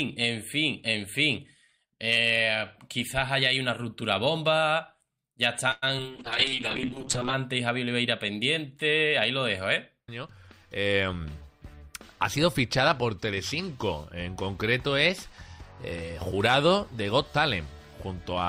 en fin, en fin. Eh, quizás haya ahí una ruptura bomba. Ya están ahí David Bustamante y Javier Oliveira pendiente. Ahí lo dejo, ¿eh? eh ha sido fichada por Telecinco. En concreto es eh, jurado de Got Talent junto a...